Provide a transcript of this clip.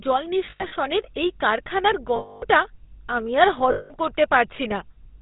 জল নিষ্কাশনের এই কারখানার গন্ধটা আমি আর হজম করতে পারছি না!